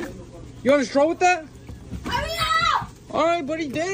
You want a straw with that? Hurry up! All right, buddy, damn.